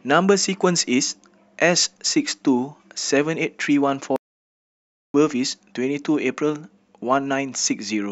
number sequence is S six two seven eight three one four birth is twenty two April one nine six zero